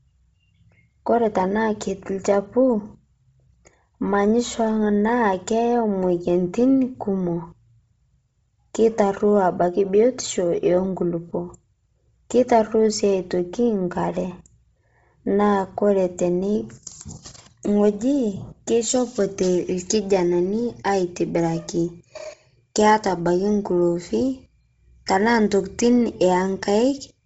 koree tanaa keti lchapuu manyishoo ang' naa keyau moyanitin kumoo, keitaruo abaki biotisho enkulipoo keitaruo sii otoki nkaree naa kore tene ng'oji keishopotee lkijananii aitibiraki keata abaki ng'uloovi tanaa ntokitin enkaik.